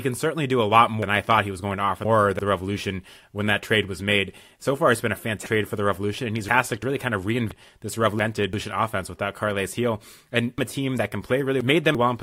can certainly do a lot more than I thought he was going to offer the Revolution when that trade was made. So far, it's been a fantastic trade for the Revolution, and he's really kind of reinvented this Revolution offense without Carles Gil and made them a team that can play really well in